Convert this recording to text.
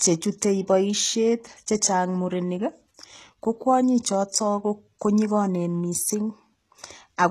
chechutei boishet chechang' murenik ko kwonyi choto konyikonen mising ako